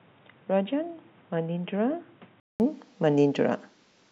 Rajan Manindra and Manindra